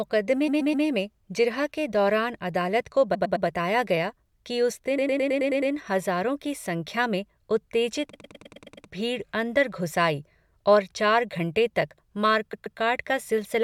मुक़दमे में जिरह के दौरान अदालत को बताया गया, कि उस दिन हज़ारों की संख्या में उत्तेजित भीड़ अंदर घुस आई, और चार घंटे तक मार काट का सिलसिला